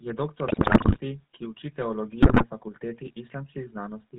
Je doktor znanosti, ki uči teologijo na Fakulteti islamskih znanosti